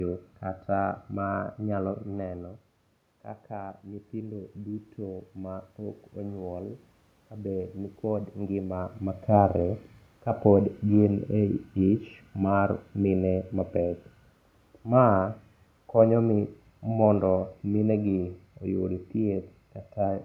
kata manyalo neno kaka nyithindo duto ma ok onyuol kabe nikod ngima makare, kapod gin e ich mar mine mapek. Ma konyogi mondo minegi oyud thieth kata